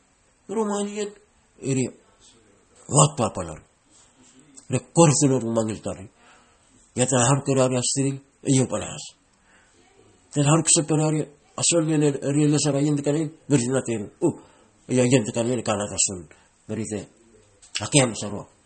I roman ien, eri e hoat papal a ro. Re kuer tun er u mangil tariri, yah te hamuk e ria ri a sitiring, eiau panahas. Te haruk sep e ria ri a suel nien eri e les er a ien te ka na ien, be ri te natei ro, oh, eiau a ien te ka na ien e ka na tara suel nien. Be ri te hakei hamas e ro